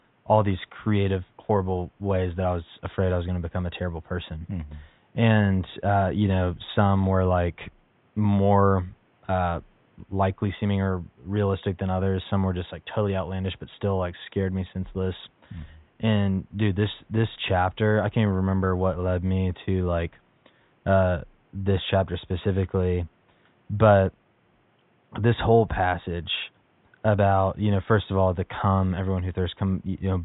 all these creative, horrible ways that I was afraid I was going to become a terrible person. Mm-hmm. And, uh, you know, some were like more, uh, likely seeming or realistic than others. Some were just like totally outlandish, but still like scared me senseless. Mm-hmm and dude this this chapter i can't remember what led me to like uh this chapter specifically but this whole passage about you know first of all the come everyone who thirsts come you know